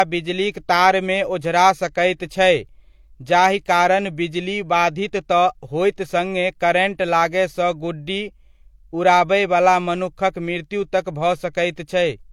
बिजलीक तारमे ओझरा सकैत छै, जाहि कारण बिजली वाधित तऽ होयत सड़्गे करेन्ट लागय सऽ गुड्डी उडा़बयवला मनुक्खक मृत्यु तक भऽ सकैत छै।